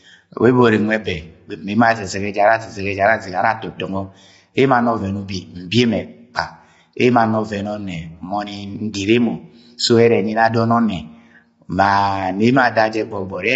bẹbori nwẹbẹ ne emo ara azẹzẹgẹ je amazẹzẹgẹ, ara azẹzege ara atọtọngọ, emo ana ọvẹn ubi nbi emo ẹkpa, emo ana ọvẹn ọnnẹ nni nbọnì ndiri ẹmo, so ẹrẹ ẹbọni ẹnyi adọn ọnnẹ ma nẹ emo ade jẹ gbọgbọri.